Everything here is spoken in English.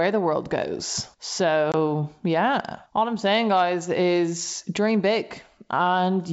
where the world goes. So, yeah, all I'm saying, guys, is dream big. And